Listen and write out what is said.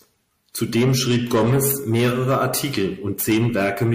Zudem schrieb Gomes mehrere Artikel und zehn Werke mit